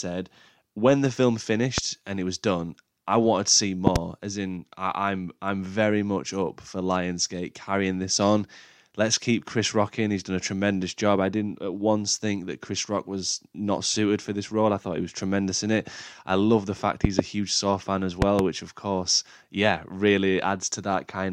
said, when the film finished and it was done, I wanted to see more. As in, I, I'm I'm very much up for Lionsgate carrying this on let's keep Chris Rock in. He's done a tremendous job. I didn't at once think that Chris Rock was not suited for this role. I thought he was tremendous in it. I love the fact he's a huge Saw fan as well, which of course, yeah, really adds to that kind